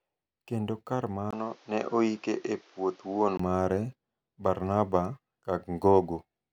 kendo kar mano, ne oyike e puoth wuon mare, Barnaba Kangogo.